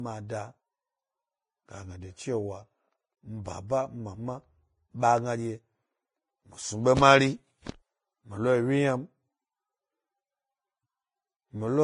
ma da-da cewa nbaba, nmama ɓa gna ɗye mi snu ɓe mari mi lo wyi yna m. mi